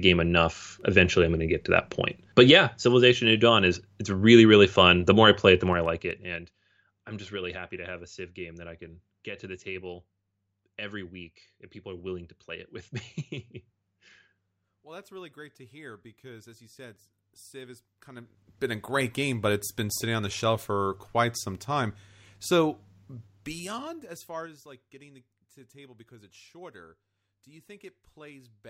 game enough, eventually I'm going to get to that point. But yeah, Civilization New Dawn is it's really really fun. The more I play it, the more I like it, and I'm just really happy to have a Civ game that I can get to the table every week and people are willing to play it with me. well, that's really great to hear because as you said, Civ has kind of been a great game, but it's been sitting on the shelf for quite some time. So, beyond as far as like getting the, to the table because it's shorter, do you think it plays better